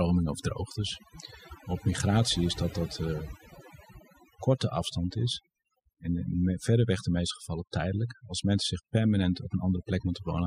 of droogtes, op migratie is dat dat eh, korte afstand is. En verder weg de meeste gevallen tijdelijk. Als mensen zich permanent op een andere plek moeten wonen,